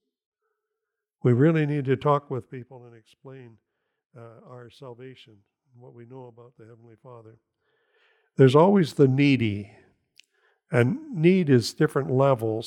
We really need to talk with people and explain uh, our salvation, what we know about the Heavenly Father. There's always the needy and need is different levels,